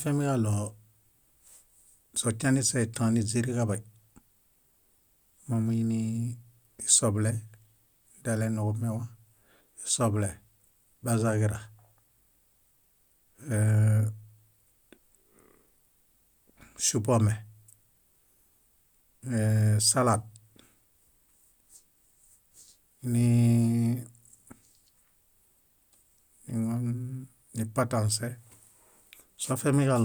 afiamiġaɭo sotianeśetã níźiriġaḃay, momiini: isoḃile daleniġumewa isoḃile, bazaġira, áa- ŝúpome, ee- salat, nii- nii- nipatãse, soafiamiġaɭodal